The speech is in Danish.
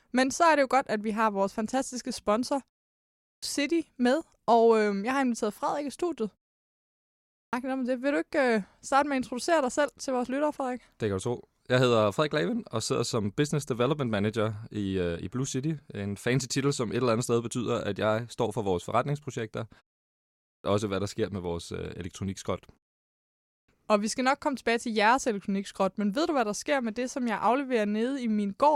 Men så er det jo godt, at vi har vores fantastiske sponsor, City, med. Og øh, jeg har inviteret Frederik i studiet snakke lidt om det. Vil du ikke øh, starte med at introducere dig selv til vores lyttere, Frederik? Det kan du tro. Jeg hedder Frederik Laven og sidder som Business Development Manager i, øh, i Blue City. En fancy titel, som et eller andet sted betyder, at jeg står for vores forretningsprojekter. også, hvad der sker med vores øh, elektronikskrot. og vi skal nok komme tilbage til jeres elektronikskrot, men ved du, hvad der sker med det, som jeg afleverer nede i min gård